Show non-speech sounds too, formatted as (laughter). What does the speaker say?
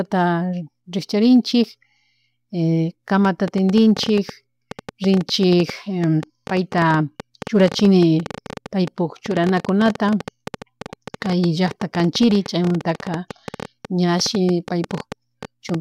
rikcharinchik camata tindinchik rinchik (hesitation) paita churachini paypuk churanakunata kay llackta kan chiri chauymunta ka (noise) chashi paipuk